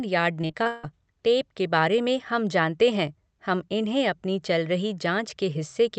yard ने कहा, "tape के बारे में हम जानते हैं, हम इन्हें अपनी चल रही जाँच के हिस्से के